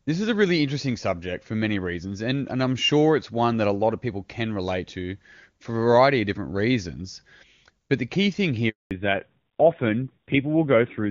This is a really interesting subject for many reasons, and, and I'm sure it's one that a lot of people can relate to for a variety of different reasons. But the key thing here is that often people will go through